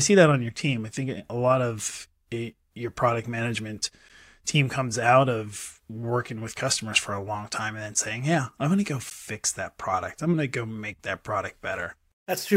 see that on your team. I think a lot of it, your product management team comes out of working with customers for a long time and then saying, Yeah, I'm going to go fix that product. I'm going to go make that product better. That's true